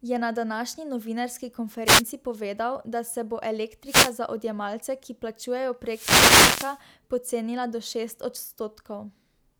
je na današnji novinarski konferenci povedal, da se bo elektrika za odjemalce, ki plačujejo prek trajnika, pocenila do šest odstotkov.